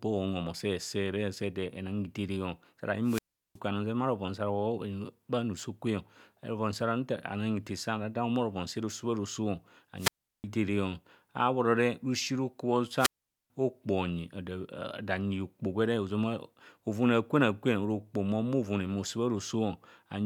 ohomhom. Sa ese re, sa eda enang hithere saa ara anum nzeng bhaa rovon sa rohor enusokwe. Anang hithere sa ara ad humor rovon se harese bharoso. hithere, sa abhoro re, rusi rukubho okpoho honyi, ada anyi okpoho gwere, ozama hovune a akwen ora okpoho ma ohumo hovune hoseee bharoso o anyi